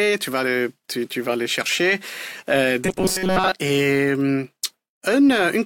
tu vas le, tu, tu vas le chercher, déposer là. Et hum, une, une